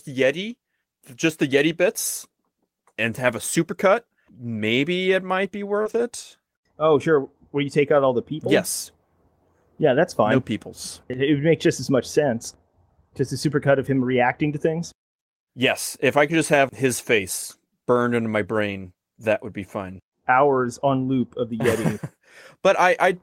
Yeti, just the Yeti bits and have a supercut, maybe it might be worth it. Oh, sure. Will you take out all the people? Yes. Yeah, that's fine. No peoples. It, it would make just as much sense. Just a supercut of him reacting to things. Yes, if I could just have his face burned into my brain, that would be fine hours on loop of the Yeti. but I, I